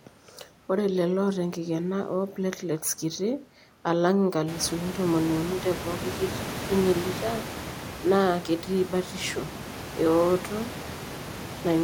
Ore lelo oata enkikena oomplateletes kiti alang inkalisuni tomoniuni tepooki kinyi lita naa ketii batisho eooto